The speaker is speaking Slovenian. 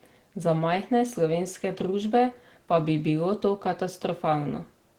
Za majhne slovenske družbe pa bi bilo to katastrofalno.